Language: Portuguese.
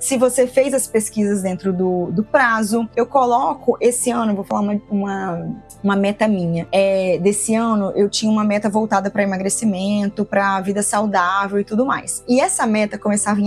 se você fez as pesquisas dentro do, do prazo. Eu coloco esse ano, vou falar uma, uma uma meta minha. É, desse ano eu tinha uma meta voltada para emagrecimento, para vida saudável e tudo mais. E essa meta começava em